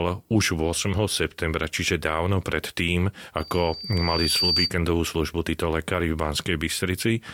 už 8. septembra, čiže dávno pred tým, ako mali víkendovú službu títo lekári v Banskej Bystrici.